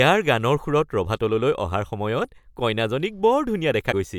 বিয়াৰ গানৰ সুৰত ৰভাতললৈ অহাৰ সময়ত কইনাজনীক বৰ ধুনীয়া দেখা গৈছিল।